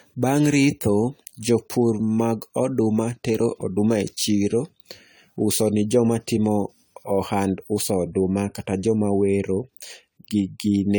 Bang' ritho, jopur mag oduma tero oduma e chiro, uso nijoma timo ohand uso oduma kata joma wero gi gi